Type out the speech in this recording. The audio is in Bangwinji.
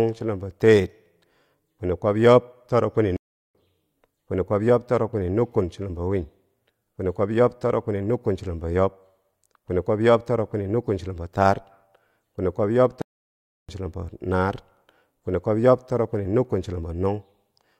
chulom teer, kwini kwob yob toro kwini kwini kwob yob toro kwini nukkun chulumbo win, kwini kwob yob toro kwini nukkun chulumbo yob, kwini kwob yob toro kwini nukkun chulumbo taar, kwini kwob yob toro chulumbo naar, kwini kwob yob toro kwini nukkun chulumbo nung,